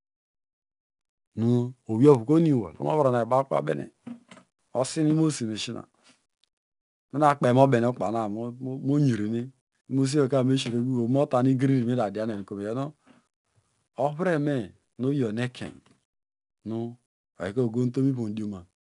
nu owiovu ka enim wol omovrana eba ukpabene osin imosimesina minakpe nu mobene ukpana nu monyirene imosioka meshire egugun ovonu matanu igiriri midianoyi kom? Iyonu ovreme nu oyionuckeiyi nu oyika ogontomu ivomdioma